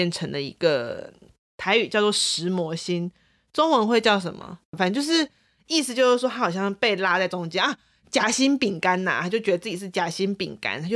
成了一个台语叫做石魔心，中文会叫什么？反正就是意思就是说，他好像被拉在中间啊，夹心饼干呐，他就觉得自己是夹心饼干，他就